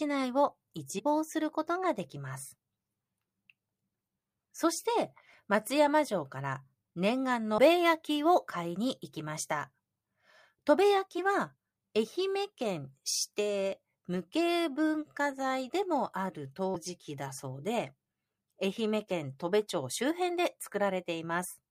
内を一望することができます。そして、松山城から念願の部焼を買いに行きました。戸部焼は愛媛県指定無形文化財でもある陶磁器だそうで、愛媛県戸部町周辺で作られています。